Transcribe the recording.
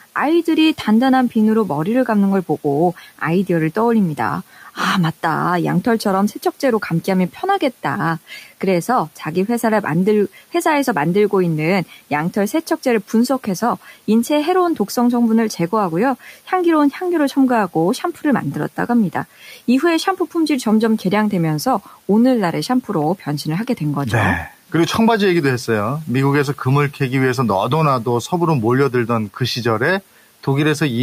아이들이 단단한 비누로 머리를 감는 걸 보고 아이디어를 떠올립니다. 아, 맞다. 양털처럼 세척제로 감기 하면 편하겠다. 그래서 자기 회사를 만들 회사에서 만들고 있는 양털 세척제를 분석해서 인체에 해로운 독성 성분을 제거하고요. 향기로운 향유를 첨가하고 샴푸를 만들었다고 합니다. 이후에 샴푸 품질 점점 개량되면서 오늘날의 샴푸로 변신을 하게 된 거죠. 네. 그리고 청바지 얘기도 했어요. 미국에서 금을 캐기 위해서 너도나도 서부로 몰려들던 그 시절에 독일에서 이민